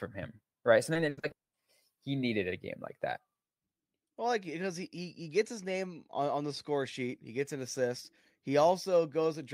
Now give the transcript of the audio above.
from him right? Something that's like he needed a game like that. Well, like because he, he, he gets his name on, on the score sheet, he gets an assist. He also goes and